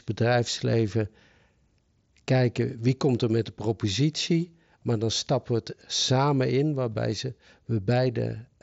bedrijfsleven kijken wie komt er met de propositie. Maar dan stappen we het samen in, waarbij ze, we beide